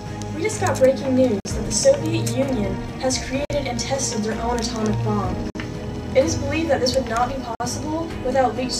We just got breaking news that the Soviet Union has created and tested their own atomic bomb. It is believed that this would not be possible without leaked